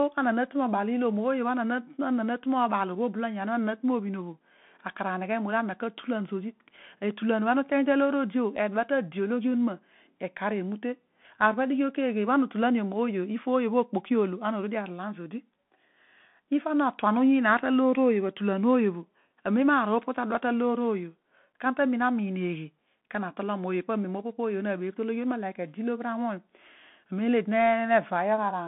ooy olo natu mobalilom, ooy bho onyan bho ana natu mobhin oh akar aneghe molo ana lea tulan zodi etulan bho ana teeny taloor odi bho adua tade ologhia onuma okar emute aar bho adighi keghe ibhan a otulan io mooy bho ooy bho ikpoki ilo ana orue dio orolan zodi if ana atuan oyiin aar toloor ooy bho, amen aor pobho tadua ta loor ooy bho leana tarina miin eghe kana tolom ooy bho leanem opobho rooy oblo mabeebh to loghi onuma, like ede ilobhir owany amen eedi nevaay ogz araani